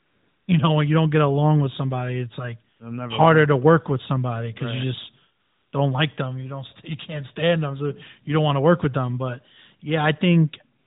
You know, when you don't get along with somebody, it's like harder to work with somebody because right. you just don't like them. You don't, you can't stand them. So you don't want to work with them. But yeah, I think